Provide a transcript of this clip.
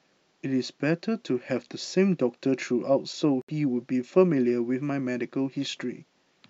it is better to have the same doctor throughout so he would be familiar with my medical history